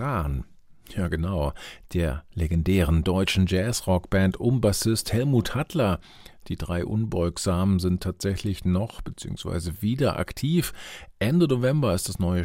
Kran. Ja, genau, der legendären deutschen Jazz-Rockband um Bassist Helmut Hattler. Die drei Unbeugsamen sind tatsächlich noch bzw. wieder aktiv. Ende November ist das neue